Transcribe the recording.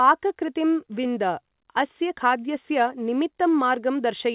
पाककृृतिं विन्द, अस्य खाद्यस्य निमित्तं मार्गं दर्शय